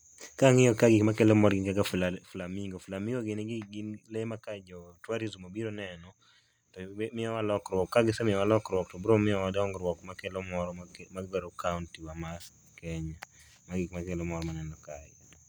Kangiyo ka gik makelo mor gin kaka flamingo. Flamingo gin gik, gin lee ma ka jo tourism obiro oneno to miyowa lokruok, ka gisemiyo wa lokruok to biro miyowa dongruok ma kelo mor magero kaunti wa ma Kenya. Mago gik makelo mor maneno kae